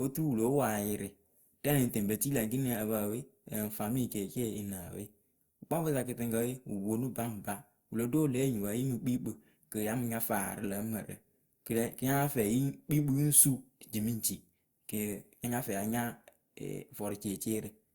oturu wɨ lóo poayɩri rɛŋ lɨŋ tɨŋ be tilǝ we ekeniŋ ǝpǝwe ŋ fami ceecee ŋ lǝǝwe. wɨkpakpǝ sa kɨtɨŋkǝ we wɨ ponu baŋba wɨlo ɖo le enyipǝ yemɨ kpikpɨ kɨ yamɨ nya faa rɨ lǝ mǝrǝ kɨ ya nyafɛ yeŋ kpikpǝ yɨŋ suu jiriŋji. Kǝ ya nyafɛ ya nya ee vɔrʊceeceerǝ.